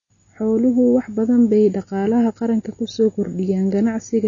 Xooluhu wax badan bay dhaqaalaha qaranka ku soo kordhiyaan ganacsiga